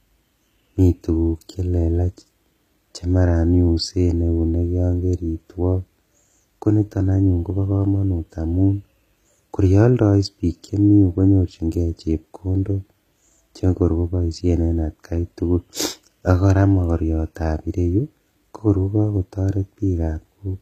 mituguk chelelach chemaran iusen neunek yon maran keritwo, koniton anyun kobo komonut kor yeoldois bik chemi yu konyorjingee chepkondok chekor koboishen en atkaitugul, ak koraa mokoriptab ireu kokor kogogotoret bikab